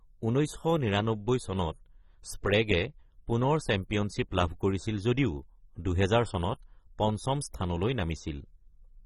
১৯৯৯ চনত, স্প্ৰেগে পুনৰ চেম্পিয়নশ্বিপ লাভ কৰিছিল যদিও ২০০০ চনত পঞ্চম স্থানলৈ নামিছিল।